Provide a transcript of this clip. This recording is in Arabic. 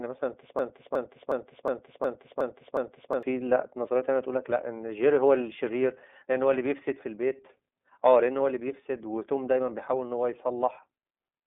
مثلا تسمع وفي لا نظريه تانيه تقول لك لا ان جيري هو الشرير لان هو اللي بيفسد في البيت اه لان هو اللي بيفسد وتوم دايما بيحاول ان هو يصلح